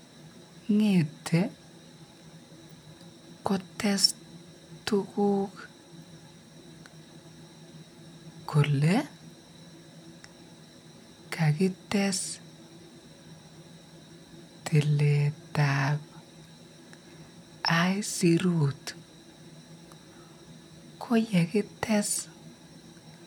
ngete kotes tukuk kolee kakites tiletab aisirut ko yekites